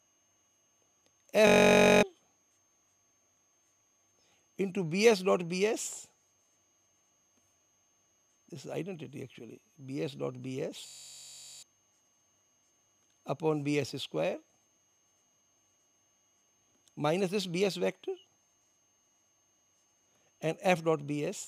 f into bs dot bs this is identity actually bs dot bs upon bs square minus this bs vector and f dot bs